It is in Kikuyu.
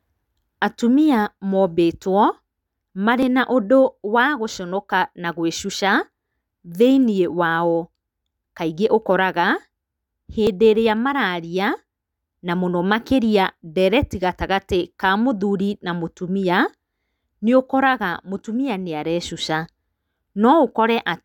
Atumia moombĩtwo, marĩ na ũndũ wa gũconoka na gwĩcuca thĩinĩ wao, kaingĩ ũkoraga hĩndĩ ĩrĩa mararia na mũno makĩria ndereti gatagatĩ ka mũthuuri na mũtumia, nĩũkoraga mũtumia nĩarecuca, noũkore